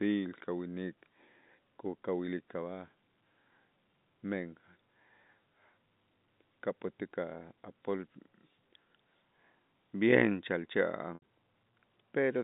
yutzil ka' winik kukawilik ab'aj men kapät'ik a'-a' pol bien chalche' a' pero